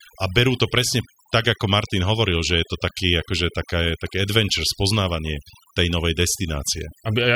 a berú to presne tak ako Martin hovoril, že je to taký, akože taká, také adventure, spoznávanie tej novej destinácie. Ja